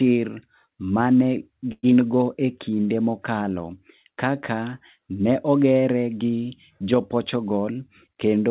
chir mane gin go ekinde mokalo. Kaka ne ogere gi jo Potugal ,kendo